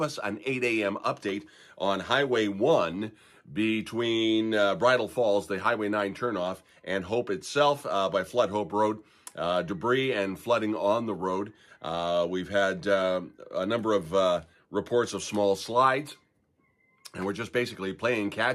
us an 8 a.m. update on Highway 1 between uh, Bridal Falls, the Highway 9 turnoff, and Hope itself uh, by Flood Hope Road. Uh, debris and flooding on the road. Uh, we've had uh, a number of uh, reports of small slides and we're just basically playing catch